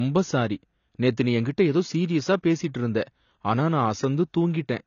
ரொம்ப சாரி! நேத்து நீ என்கிட்ட ஏதோ சீரியசா பேசிட்டு இருந்த, ஆனா நான் அசந்து தூங்கிட்டேன்